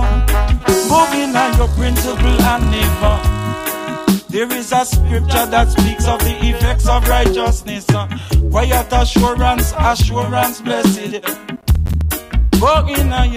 Boogie now your principal and neighbor there is a scripture that speaks of the effects of righteousness. Uh, quiet assurance, assurance blessed. Go on